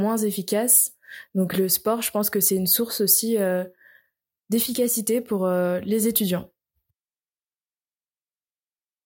moins efficace donc le sport je pense que c'est une source aussi d'efficacité pour les étudiants